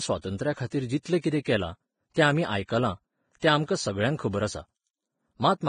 स्वातंत्र्याखातीर जितलें कितें केलां, तें आमी आयकलां, तें आमकां सगळ्यांक खबर आसा. मात